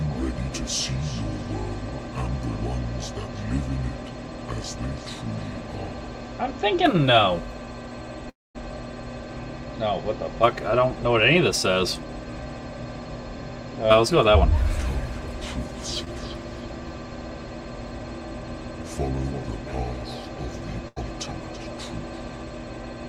you ready to see your world and the ones that live in it as they truly are? I'm thinking no. No, what the fuck? I don't know what any of this says. Uh, let's go with that one.